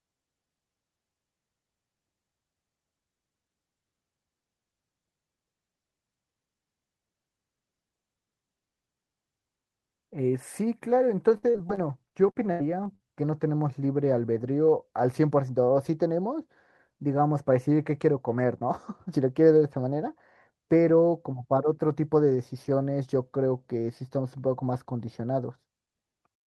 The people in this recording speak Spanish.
Eh, sí, claro, entonces, bueno, yo opinaría que no tenemos libre albedrío al 100%, sí tenemos, digamos, para decidir qué quiero comer, ¿no? Si lo quiero de esta manera, pero como para otro tipo de decisiones, yo creo que sí estamos un poco más condicionados.